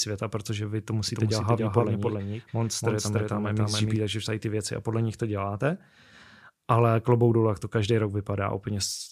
světa, protože vy to musíte dělat hlavně podle nich. Monster, tam je tam MXGP, takže vzají ty věci a podle nich to děláte. Ale klobou dolů, jak to každý rok vypadá, úplně